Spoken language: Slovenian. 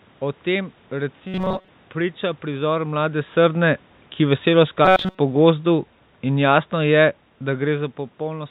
O tem, recimo, priča prizor mlade srne, ki veselo skače po gozdu, in jasno je, da gre za popolno